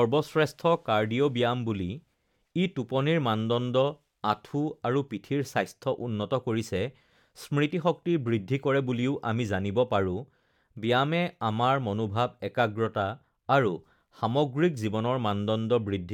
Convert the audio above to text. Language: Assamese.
সৰ্বশ্ৰেষ্ঠ কাৰ্ডিঅ' ব্যায়াম বুলি ই টোপনিৰ মানদণ্ড আঁঠু আৰু পিঠিৰ স্বাস্থ্য উন্নত কৰিছে স্মৃতি শক্তি বৃদ্ধি কৰে বুলিও আমি জানিব পাৰোঁ ব্যায়ামে আমাৰ মনোভাৱ একাগ্ৰতা আৰু সামগ্ৰিক জীৱনৰ মানদণ্ড বৃদ্ধি